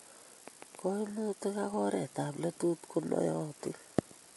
Koimutik ak oret ab letut konoiyotin